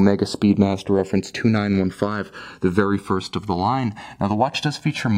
Omega Speedmaster reference 2915, the very first of the line. Now the watch does feature